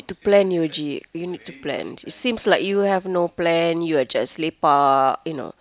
to plan Yuji you need to plan seems like you have no plan you are just lepak you know